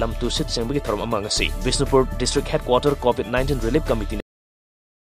लमतु seat सेंबी की थरम अमंगसी Bishnupur district headquarter covid 19 relief committee ने